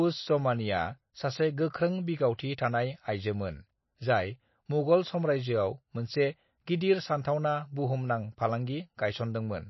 मरियम-उज़-ज़मानीआ सासे गोख्रों बिगावथि थानाय आयजोमोन जाय मुगल साम्रायजोआव मोनसे गिदिर सानथावना बुहुमनां फालांगि गायसनदोंमोन